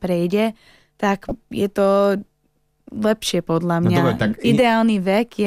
prejde, tak je to lepšie podľa no mňa. No, dobre, tak... Ideálny vek